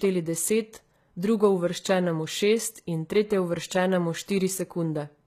odšteli deset, drugouvrščenemu šest in tretjeuvrščenemu štiri sekunde.